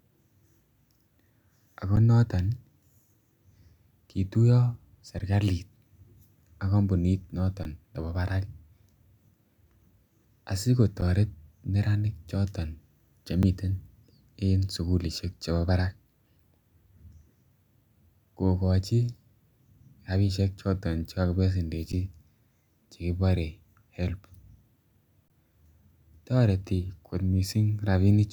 ago noton kituiyo serkalit ak kompunit noton nebo barak asi kotoret neranik choton Che miten en sukulisiek chebo barak kogochi rabisiek choton Che kakibesendechi Che kibore HELB Loan toreti kot mising rabinichu